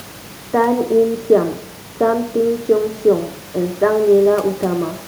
Tan Ean Kiam Sam Tan Chin Siong and Sang Nila Utama